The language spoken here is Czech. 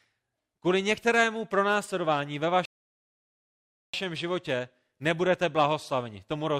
Kvůli některému pronásledování ve vašem životě nebudete blahoslaveni. Tomu